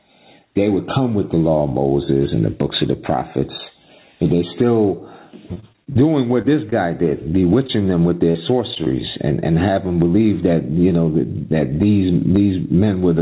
They would come with the law of Moses and the books of the prophets, but they still doing what this guy did, bewitching them with their sorceries and, and have them believe that, you know, that, that these, these men were the